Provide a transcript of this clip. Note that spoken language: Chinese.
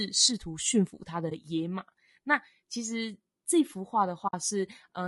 试图驯服他的野马。那其实这幅画的话是呃，